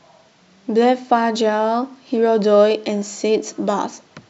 Blephagel Hirudoid and Sitz Bath